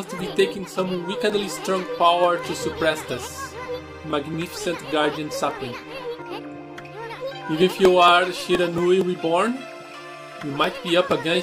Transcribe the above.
must be taking some wickedly strong power to suppress this magnificent guardian sapling. Even if you are Shiranui reborn, we might be up against